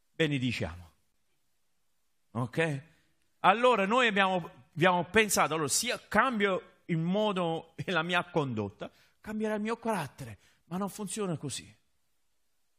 Benediciamo. Ok? Allora noi abbiamo, abbiamo pensato, allora sia cambio il modo e la mia condotta, cambierà il mio carattere, ma non funziona così.